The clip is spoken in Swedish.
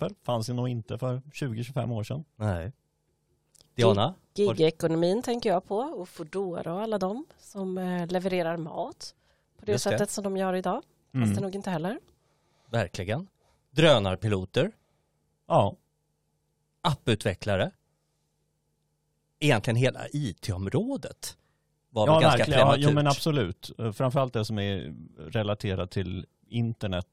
fanns ju nog inte för 20-25 år sedan. Nej. Diana? Gigekonomin tänker jag på och Foodora och alla de som eh, levererar mat på det Just sättet det. som de gör idag. Fast mm. det nog inte heller. Verkligen. Drönarpiloter. Ja. Apputvecklare. Egentligen hela IT-området var ja, väl ganska verkligen. prematurt. Ja, men absolut. Eh, framförallt det som är relaterat till internet